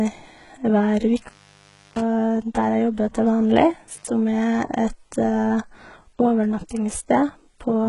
være der jeg jobber til vanlig, som er et overnattingssted på